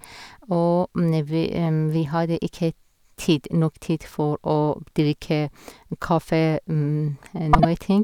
Og vi vi hadde ikke tid nok tid for å drikke kaffe, noenting.